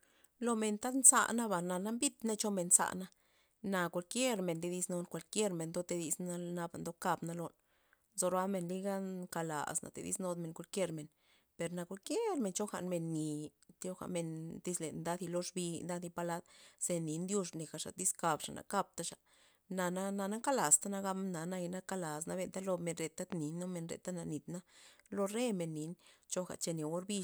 Lo men ta nzanaba na mbitna cho men nzana, na kualkier men ndo disnun kualkier men ndoto disna naba ndokabna lon nzo roamen liga nkalaz na todisnu kualkier men per na kualkier choja men ni' choja men tyz len ndan thi lo xbi nda thi palad ze nin ndyux negaxa tyz capxa na captaxa nana nkalastana gabna na kalasna lo men renta nin lo men rena na nitna lo re men nin choga o ne orbix